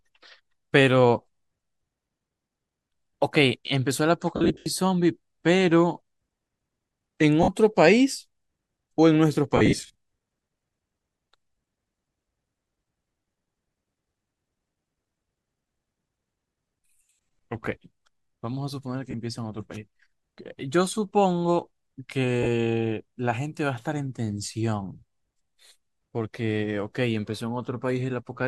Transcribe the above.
Pero, ok, empezó el apocalipsis zombie, pero, ¿En otro país o en nuestro país? ok, vamos a suponer que empieza en otro país. Que- Yo supongo que la gente va a estar en tensión, porque, ok, empezó en otro país el